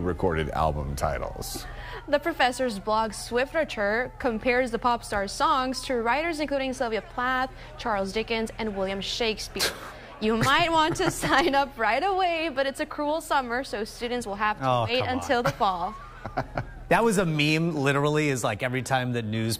re-recorded album titles. The professor's blog, Swifterature, compares the pop star's songs to writers including Sylvia Plath, Charles Dickens, and William Shakespeare. You might want to sign up right away, but it's a cruel summer, so students will have to oh, wait until the fall. That was a meme, literally, is like every time the news